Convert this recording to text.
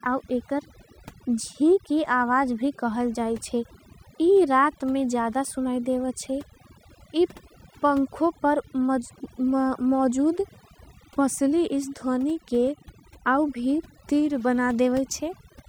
आव। एकर जीकी आवाज भी कहल जाईछे इ रात में। ज़्यादा सुनाई देवाछे इ पंखो पर मजूद पसली। इस धोनी के आव भी तीर बनादेवाईछे